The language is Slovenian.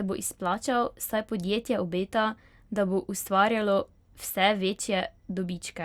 bo izplačal, saj podjetje obeta, da bo ustvarjalo vse večje dobičke!